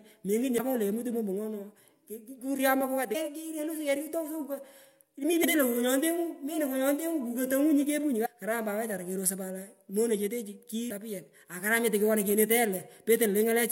mengutnye papongu lo kemutunyi mombo ngo kuryama kukat ki kirelunyi keruto wunyi so kuko mitenyi lente lo kokonyontengu melo kokonyondengu kukotongu nyikepunyi karam pat wechara kerosoi ye lo petoi lone ngalechi